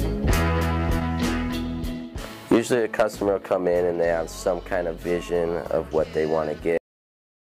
Usually a customer will come in and they have some kind of vision of what they want to get, but